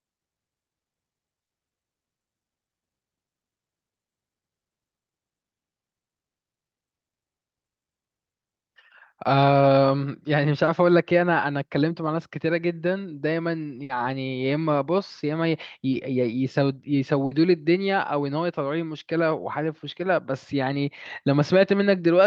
أم يعني مش عارف اقول لك ايه انا انا اتكلمت مع ناس كتيره جدا دايما يعني يا اما بص يا اما ي- ي- ي- يسود يسودوا لي الدنيا او ان هو يطلعوا لي مشكله وحل في مشكله بس يعني لما سمعت منك دلوقتي